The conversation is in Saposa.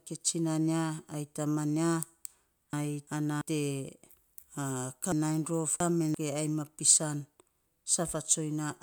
e tsinan ya ai taman ya. Ana ainy te ka men nainy rof ge ai ma pisan saf a tsoiny na